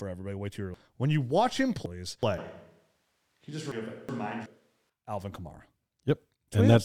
everybody way too early, is when you watch him play, he just reminds you of Alvin Kamara. Yep. And